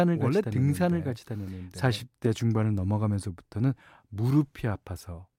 원래 등산을 같이 다녔는데 40대 중반을 넘어가면서부터는 무릎이 아파서